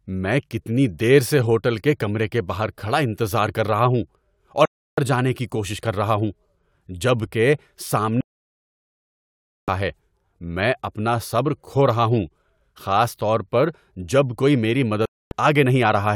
میں کتنی دیر سے ہوٹل کے کمرے کے باہر کھڑا انتظار کر رہا ہوں اور جانے کی کوشش کر رہا ہوں، جب کہ سامنے رہا ہے! میں اپنا صبر کھو رہا ہوں، خاص طور پر جب کوئی میری مدد آگے نہیں آ رہا